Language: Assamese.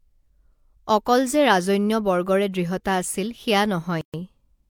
অকল যে ৰাজন্যবৰ্গৰে দৃঢ়তা আছিল সেয়া নহয়